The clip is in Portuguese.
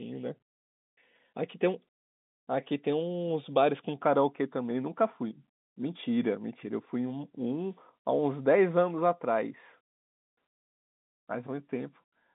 né? Aqui tem um, Aqui tem uns bares com karaokê também, nunca fui. Mentira, mentira. Eu fui em um, um há uns 10 anos atrás, faz muito tempo.